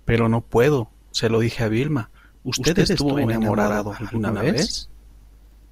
pero no puedo. se lo dije a Vilma .¿ usted estuvo enamorado alguna vez?